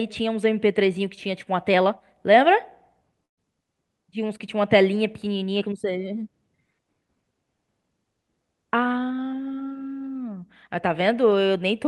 tinha uns MP3zinho que tinha, tipo, uma tela. Lembra? De uns que tinha uma telinha pequenininha que não sei. Ah! Ah, tá vendo? Eu nem tô